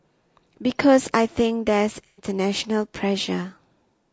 because I think there's international pressure